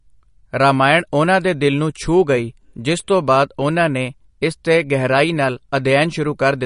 ਰਾਮਾਇਣ ਉਨ੍ਹਾਂ ਦੇ ਦਿਲ ਨੂੰ ਛੂਹ ਗਈ, ਜਿਸ ਤੋਂ ਬਾਅਦ ਉਨ੍ਹਾਂ ਨੇ ਇਸ ਤੇ ਗਹਿਰਾਈ ਨਾਲ ਅਧਿਐਨ ਸ਼ੁਰੂ ਕਰ